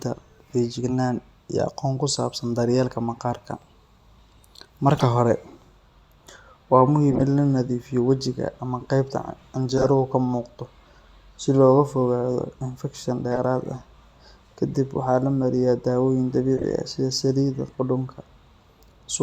feejignaan iyo aqoon ku saabsan daryeelka maqaarka. Marka hore, waa muhiim in la nadiifiyo wajiga ama qaybta canjeruhu ka muuqdo si looga fogaado infekshan dheeraad ah. Kadib, waxaa la mariyaa daawooyin dabiici ah sida saliidda qudhunka,